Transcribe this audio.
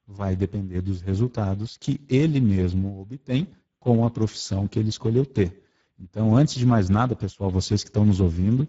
vai depender dos resultados que ele mesmo obtém com a profissão que ele escolheu ter. Então, antes de mais nada, pessoal, vocês que estão nos ouvindo,